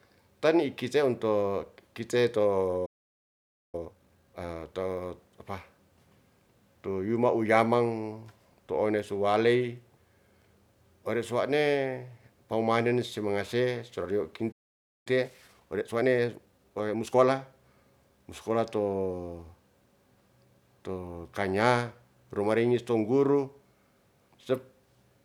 Tan ni i kite onto kite to to yuma uyamang tu one suwalei ore suwa'ne paumaden si mangase sorio kintie ore suwane mu skolah, mu skolah to, to kanya rumaringis tong guru. Sep